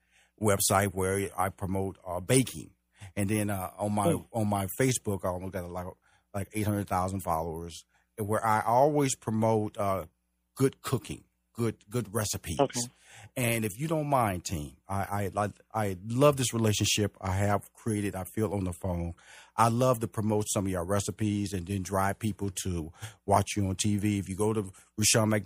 website where I promote uh, baking. And then uh, on my oh. on my Facebook, I almost got like like eight hundred thousand followers, where I always promote uh, good cooking, good good recipes. Okay. And if you don't mind, team, I, I I I love this relationship I have created. I feel on the phone. I love to promote some of your recipes and then drive people to watch you on TV. If you go to Rushion